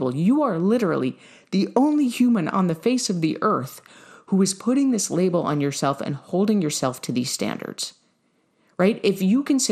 You are literally the only human on the face of the earth who is putting this label on yourself and holding yourself to these standards. Right? If you consider